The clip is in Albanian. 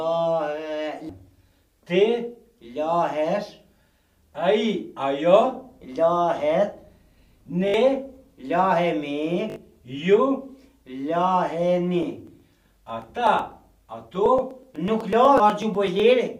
Lahen. Ti Lahesh. A i. A jo. Lahet. Ne. Lahemi. Ju. Laheni. A ta. A Nuk lahen arë